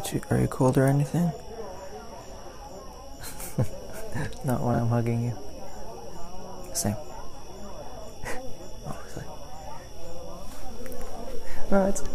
too, are you cold or anything? Not when I'm hugging you. Same. No, it's okay,